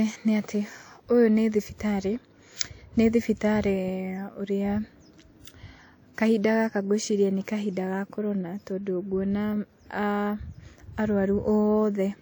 nĩ atĩ ũyũ nĩ thibitarĩ, nĩ thibitarĩ ũrĩa kahinda gaka ngwĩciria nĩ kahinda ga korona tondũ nguona a arũaru othe